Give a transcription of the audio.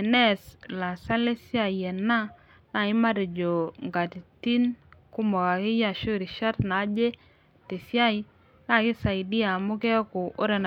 tenees ilaasak lesiai ena naaji matejo inkatitin kumok akeyie ashu irishat naaje tesiai naa kisaidia amu keeku ore